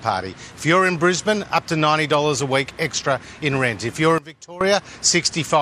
Party. If you're in Brisbane, up to $90 a week extra in rent. If you're in Victoria, $65.